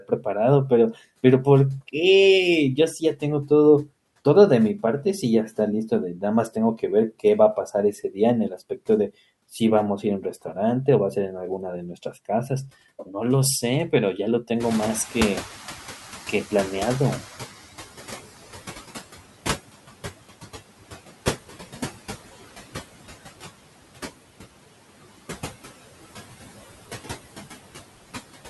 preparado, pero. Pero ¿por qué? Yo sí ya tengo todo, todo de mi parte, sí ya está listo de, nada más tengo que ver qué va a pasar ese día en el aspecto de si vamos a ir a un restaurante o va a ser en alguna de nuestras casas. No lo sé, pero ya lo tengo más que, que planeado.